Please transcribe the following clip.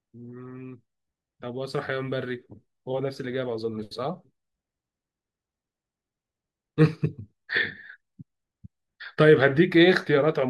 مم. طب وأسرع حيوان بري هو نفس الإجابة أظن صح؟ طيب هديك إيه اختيارات